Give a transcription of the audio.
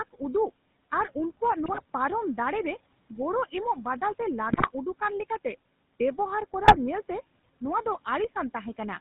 ᱩᱫᱩᱜ ᱟᱨ ᱩᱱᱠᱩᱣᱟᱜ ᱱᱚᱶᱟ ᱯᱟᱨᱚᱢ ᱫᱟᱲᱮ ᱨᱮ ᱜᱚᱲᱚ ᱮᱢᱚᱜ ᱵᱟᱫᱟᱞᱛᱮ ᱞᱟᱜᱟ ᱩᱰᱩᱠᱟᱱ ᱞᱮᱠᱟᱛᱮ ᱵᱮᱣᱦᱟᱨ ᱠᱚᱨᱟᱣ ᱧᱮᱞᱛᱮ ᱱᱚᱶᱟ ᱫᱚ ᱟᱹᱲᱤᱥᱟᱱ ᱛᱟᱦᱮᱸ ᱠᱟᱱᱟ